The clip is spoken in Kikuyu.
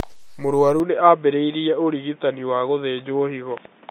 Mũrwaru nĩambĩrĩirie ũrigitani wa gũthĩnjwo higo